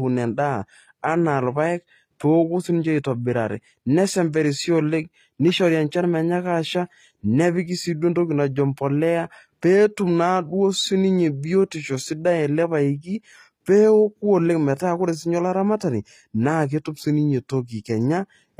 endaa anaa irpaek peoku sinche aitobiraki ,neishori enchan neitoki asha, nepiki si entoki najo embolea petum naduo sinye biotisho sidai ele paeki peoku oleng metaa ore duo sinye olaramatani na ketum kenya sinye toki kenya